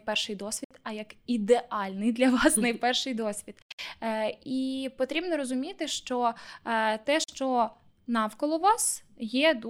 досвід, а як ідеальний для вас найперший досвід. Е, і потрібно розуміти, що е, те, що навколо вас, є